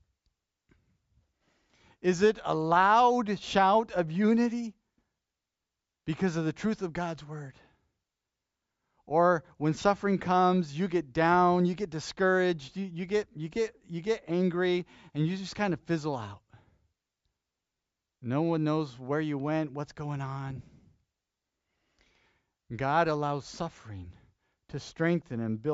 Is it a loud shout of unity because of the truth of God's word? Or when suffering comes, you get down, you get discouraged, you, you, get, you, get, you get angry, and you just kind of fizzle out. No one knows where you went, what's going on. God allows suffering to strengthen and build